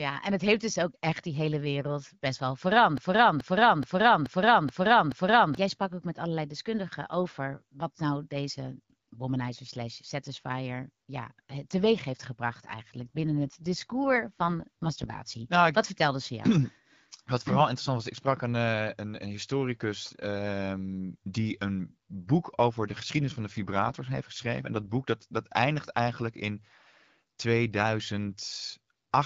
Ja, en het heeft dus ook echt die hele wereld best wel veranderd. jij sprak ook met allerlei deskundigen over wat nou deze womanizer slash satisfier ja, teweeg heeft gebracht eigenlijk binnen het discours van masturbatie. Nou, wat vertelden ze jou? Wat vooral interessant was, ik sprak een, eh, een historicus ehm, die een boek over de geschiedenis van de vibrators heeft geschreven. En dat boek dat, dat eindigt eigenlijk in 2018.